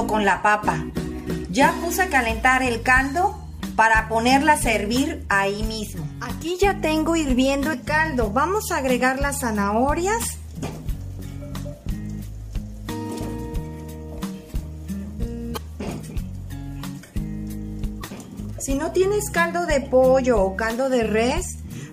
con la papa. Ya puse a calentar el caldo para ponerla a servir ahí mismo. Aquí ya tengo hirviendo el caldo. Vamos a agregar las zanahorias Si no tienes caldo de pollo o caldo de res,